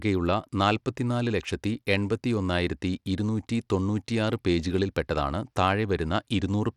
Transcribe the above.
ആകെയുള്ള നാല്പത്തിനാല് ലക്ഷത്തി, എൺപത്തിയൊന്നായിരത്തി, ഇരുന്നൂറ്റി തൊണ്ണൂറ്റിയാറ് പേജുകളിൽപ്പെട്ടതാണ് താഴെവരുന്ന ഇരുന്നൂറ്